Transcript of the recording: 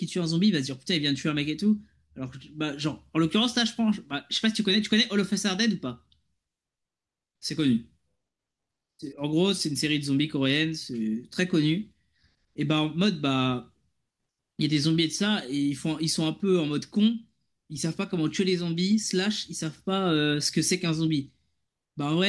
qui tue un zombie, il va se dire putain, il vient de tuer un mec et tout. Alors, bah, genre, en l'occurrence, là, je pense, bah, je sais pas si tu connais, tu connais All of Us Are Dead ou pas C'est connu. C'est- En gros, c'est une série de zombies coréenne, c'est très connu. Et bah, en mode, bah, il y a des zombies et de ça, et ils, font, ils sont un peu en mode con. Ils savent pas comment tuer les zombies, slash, ils savent pas euh, ce que c'est qu'un zombie. Bah en